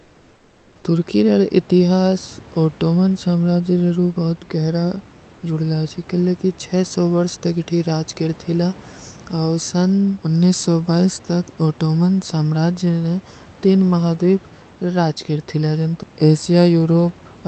ତୁର୍କୀର ଔର ଇତିହାସ ଓଟୋମନ ସାମରାଜ ଜରୂ ବହୁତ ଗହରା ଜୁଡ ଲା ଆଶୀ କେ ଲିଏ କି ଵର୍ସ ତକ ଇଠୀ ରାଜକିର ଥୀଲା ଔର ସନ ତକ ଓଟୋମନ ସାମରାଜ ଜରୂ ନେ ତୀନ ମହଡଵୀପ ରାଜକିର ଥୀଲା ଏସିଯା, ଯୂରୋପ,